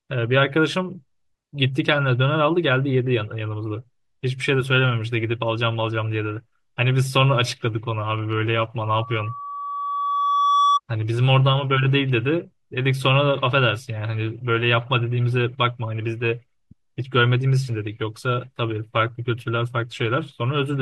Ee, bir arkadaşım gitti kendine döner aldı geldi yedi yan, yanımızda. Hiçbir şey de söylememiş de gidip alacağım alacağım diye dedi. Hani biz sonra açıkladık ona abi böyle yapma ne yapıyorsun Hani bizim orada ama böyle değil dedi. Dedik sonra da affedersin yani hani böyle yapma dediğimize bakma hani biz de hiç görmediğimiz için dedik. Yoksa tabii farklı kültürler farklı şeyler. Sonra özür